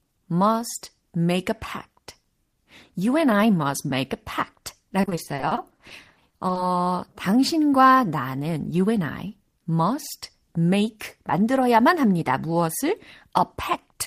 must make a pact. You and I must make a pact. 라고 했어요. 어, 당신과 나는, you and I, must make, 만들어야만 합니다. 무엇을? a pact